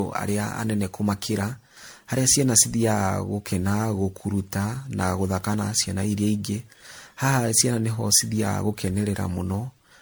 arĩa anene kũmakĩra. Haria ciana cithiyaga gũkena, Bgũkuruta na gũthaka na ciana iria ingĩ. Haha ciana nĩho cithiyaga gũkenerera mũno